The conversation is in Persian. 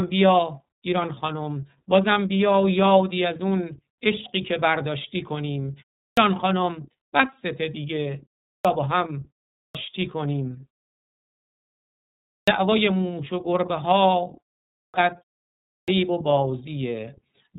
بیا ایران خانم بازم بیا یادی از اون عشقی که برداشتی کنیم ایران خانم بسته دیگه بیا با هم آشتی کنیم دعوای موش و گربه ها فقط فریب و بازیه